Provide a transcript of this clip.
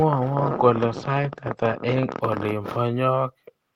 imwowo kole sait hata eng olin bo yok